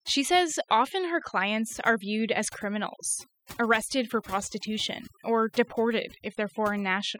she says often her clients are viewed as criminals, arrested for prostitution, or deported if they're foreign